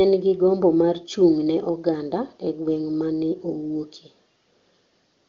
en gi gombo mar chung' ne oganda e gweng mane owuoke.